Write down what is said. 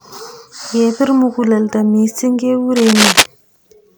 Yepir mukuleldo missing' kekure nee?